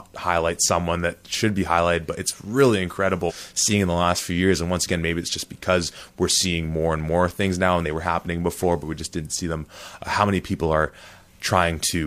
highlight someone that should be highlighted. But it's really incredible seeing in the last few years. And once again, maybe it's just because we're seeing more and more things now, and they were happening before, but we just didn't see them. Uh, how many people are trying to